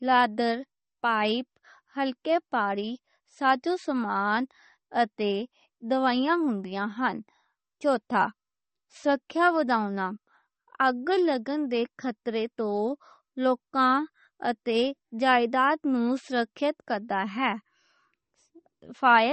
لادھے پائپ، ہلکے پارٹس، سامان تے دوائیاں ہن۔ چوتھا، سکیورٹی وڈھاؤنا، آگ لگن دے خطرے توں لوکاں تے جائیداد نوں سکیور کردا ہے۔ فائر